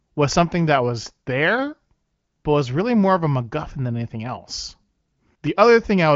was something that was there, but was really more of a MacGuffin than anything else. The other thing I